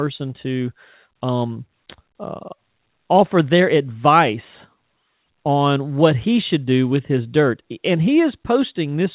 person to, um, uh, offer their advice on what he should do with his dirt. And he is posting this